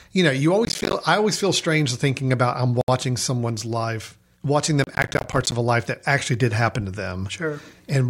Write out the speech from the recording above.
you know, you always feel, I always feel strange thinking about I'm watching someone's life, watching them act out parts of a life that actually did happen to them. Sure. And